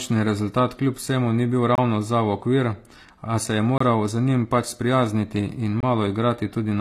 Končni rezultat kljub vsemu ni bil ravno za v okvir, a se je moral z njim pač sprijazniti in malo igrati tudi